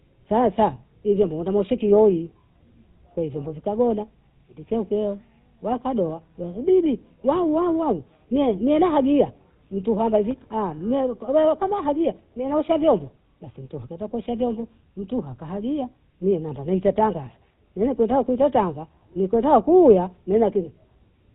sasa hivi vyombo vyene mashikiioi, kwaiyo vyombo vikabhona, etikiukio wakadoa, Bibi wau wau wau. nini niene hagi hia, mtu hama hivi meriko hama hagia, mi naosha vyombo, basi mtu huyu akwenda kuosha vyombo, mtu huyu akahagia, mie namba naita tangaza, nyinyikwenda hukuta tanga, nikwendao kuya minaki